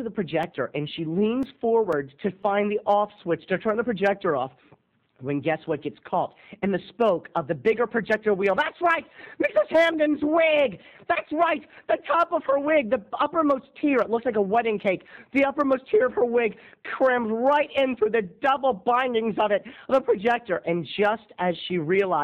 the projector and she leans forward to find the off switch to turn the projector off when guess what gets caught in the spoke of the bigger projector wheel. That's right, Mrs. Hamden's wig. That's right, the top of her wig, the uppermost tier. It looks like a wedding cake. The uppermost tier of her wig crammed right in through the double bindings of it, the projector. And just as she realized